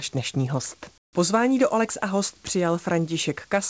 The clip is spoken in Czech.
dnešní host. Pozvání do Alex a host přijal František Kasl,